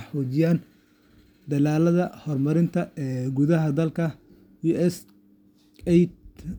xoojiyaan dadaallada horumarineed ee gudaha dalka. USAID